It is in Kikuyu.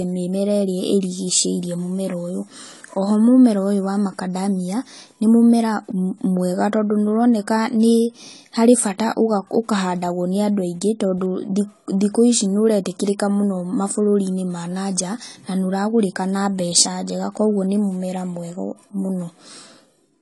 mĩmera ĩrĩa ĩrigicĩirie mũmera ũyũ. Oho mũmera ũyũ wa macadamia nĩ mũmera mwega tondũ nĩ ũroneka nĩ harĩ bata ũkahandagwo nĩ andũ aingĩ, tondũ thikũ ici nĩ ũretĩkĩrĩka mũno mabũrũri ma na nja, na nĩ ũragũrĩka na mbeca njega. Koguo nĩ mũmera mwega mũno.